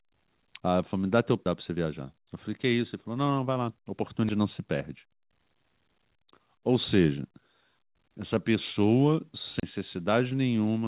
Ah, falou, me dá teu Pix dar para você viajar. Eu falei, que isso? Ele falou, não, não, vai lá. Oportunidade não se perde. Ou seja, essa pessoa sem necessidade nenhuma,